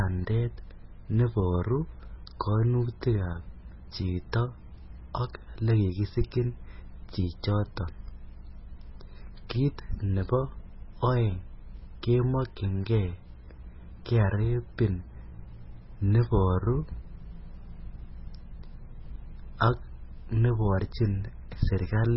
kipandet nebaruu kaimutiik ab chitoo ak ele kikisikyoin chi chotoon kit nebo aeng kemakyigei [Kenya revenue authority pin ] neboruu ak neborjii serikaliit